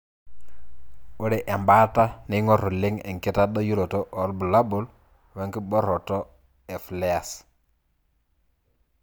Ore embataa neingor oleng enkitadoyioroto obulabul wenkiboroto e flares.